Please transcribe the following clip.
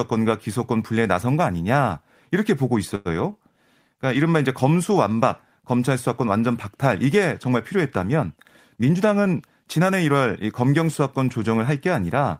수사권과 기소권 분리에 나선 거 아니냐 이렇게 보고 있어요. 그러니까 이른바 이제 검수 완박, 검찰 수사권 완전 박탈 이게 정말 필요했다면 민주당은 지난해 1월 검경 수사권 조정을 할 게 아니라